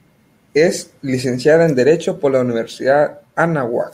Es licenciada en derecho por la Universidad Anáhuac.